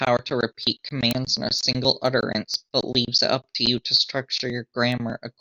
power to repeat commands in a single utterance, but leaves it up to you structure your grammar